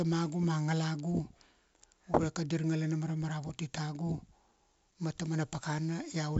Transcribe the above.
tamagu ma ngalagu, ure kadir ngalana maramaravuti tagu, ma taumana pakana iau